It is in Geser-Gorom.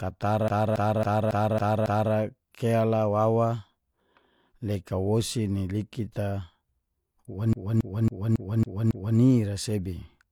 katara kel wawa, le kawosi ni likit a wanira sebi,